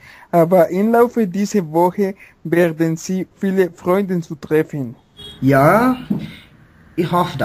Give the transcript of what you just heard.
Aber im Laufe dieser Woche werden Sie viele Freunde zu treffen. Ja, ich hoffe